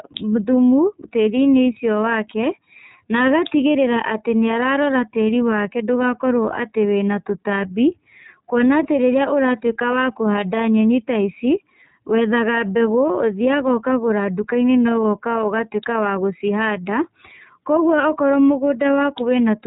thumu tĩri-inĩ ũcio wake na agatigĩrĩra atĩ nĩ ararora tĩri wake ndũgakorwo atĩ wĩna tũtambi kwona atĩ rĩrĩa ũratuĩka wa kũhanda nyeni ta ici wethaga mbegũ, ũthiaga ũkagũra duka-inĩ no ũgoka ũgatuĩka wa gũcihanda kwoguo okorwo mũgũnda waku wĩna